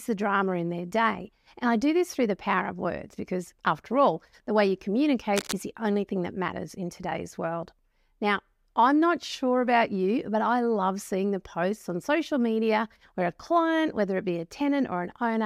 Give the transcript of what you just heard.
the drama in their day. And I do this through the power of words because, after all, the way you communicate is the only thing that matters in today's world. Now, I'm not sure about you, but I love seeing the posts on social media where a client, whether it be a tenant or an owner,